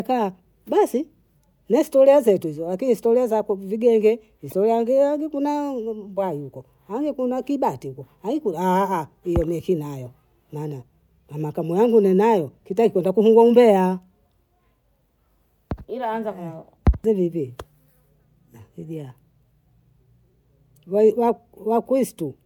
Tekaa basi ndo historia zetu hizo lakini historia zaku vigenge, historia geagi tunai mbwai huko, haya kuna kibati huko au kuna anhaah!! hiyo mi sina hayo maana mana kama nvu ninayo kitaki kwenda kuzungwa mbeya. ila anza kwa hivivi hivya wakristu